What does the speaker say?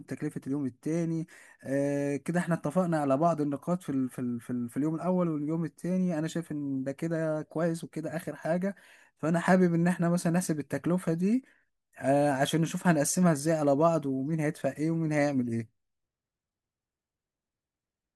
تكلفة اليوم التاني آه كده احنا اتفقنا على بعض النقاط في ال في ال في, ال في اليوم الأول واليوم التاني أنا شايف إن ده كده كويس وكده آخر حاجة فأنا حابب إن احنا مثلا نحسب التكلفة دي آه عشان نشوف هنقسمها ازاي على بعض ومين هيدفع ايه ومين هيعمل ايه